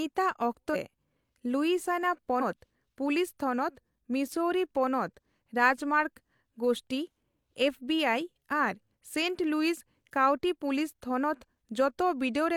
ᱱᱤᱛᱟᱹᱜ ᱚᱠᱛᱚ ᱨᱮ, ᱞᱩᱭᱥᱤᱭᱟᱱᱟ ᱯᱚᱱᱚᱛ ᱯᱩᱞᱤᱥ ᱛᱷᱚᱱᱚᱛ, ᱢᱤᱥᱳᱨᱤ ᱯᱚᱱᱚᱛ ᱨᱟᱡᱽᱢᱟᱨᱜ ᱜᱚᱥᱛᱤ, ᱮᱯᱷᱵᱤᱟᱤ, ᱟᱨ ᱥᱮᱸᱱᱴ ᱞᱩᱤᱡ ᱠᱟᱩᱴᱤ ᱯᱩᱞᱤᱥ ᱛᱷᱚᱱᱚᱛ ᱡᱚᱛᱚ ᱵᱤᱰᱟᱣ